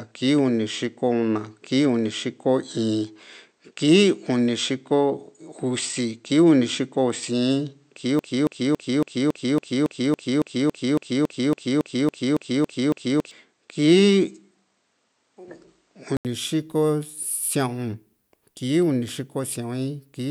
kii uni xiko una, kii uni xiko íín, kii uni xiko usi, kii uni xiko usi in, kii kii uni xiko sia´un kii uni xiko sia´un in, kii